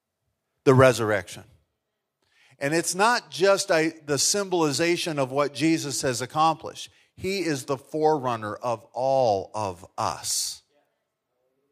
the resurrection. And it's not just a, the symbolization of what Jesus has accomplished, He is the forerunner of all of us.